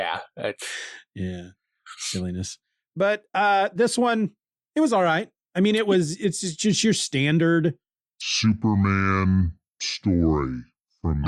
yeah it's yeah silliness but uh, this one, it was all right. I mean, it was it's just your standard Superman story from